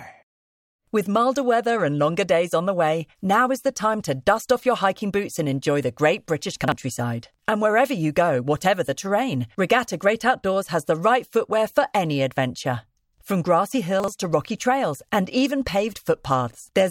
With milder weather and longer days on the way, now is the time to dust off your hiking boots and enjoy the great British countryside. And wherever you go, whatever the terrain, Regatta Great Outdoors has the right footwear for any adventure. From grassy hills to rocky trails and even paved footpaths, there's